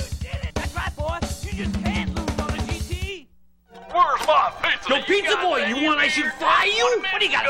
did it! That's right, boy, you just can't lose on a GT. Where's my pizza? No pizza boy, you want I should fly you? What, do you got, a